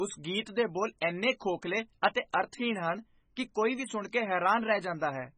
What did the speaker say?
ਉਸ ਗੀਤ ਦੇ ਬੋਲ ਇੰਨੇ ਖੋਖਲੇ ਅਤੇ ਅਰਥਹੀਣ ਹਨ ਕਿ ਕੋਈ ਵੀ ਸੁਣ ਕੇ ਹੈਰਾਨ ਰਹਿ ਜਾਂਦਾ ਹੈ।